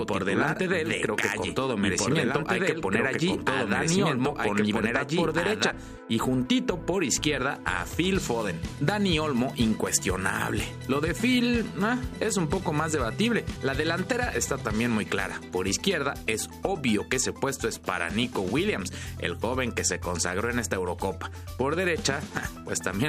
titular de y por delante de él, creo que con todo merecimiento, hay que poner allí a Dani Olmo con libertad por derecha y juntito por izquierda a Phil Foden. Dani Olmo incuestionable. Lo de Phil ah, es un poco más debatible. La delantera está también muy clara. Por izquierda es obvio que ese puesto es para Nico Williams, el joven que se consagró en esta Eurocopa. Por derecha, pues también